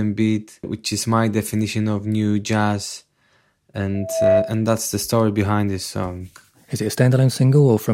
beat which is my definition of new jazz and uh, and that's the story behind this song is it a standalone single or from